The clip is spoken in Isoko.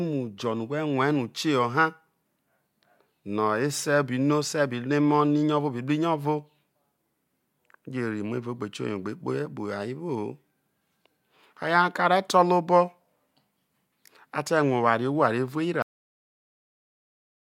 jo̱ no̱ wherueno okie ho ho ha no̱ ese bi ruo osebi ruo emo no inio̱vo beruo iniovo whe je rri mu evao ogbe tioye ogbe kpoho egbo hayo iruo ho hayo ko̱ ha are̱ tolo obo a te̱ rue̱ oware̱ ohwo are̱ vuei wa